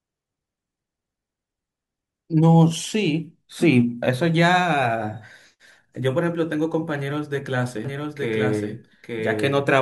No, sí, sí, eso ya. Yo, por ejemplo, tengo compañeros de clase que, ya que no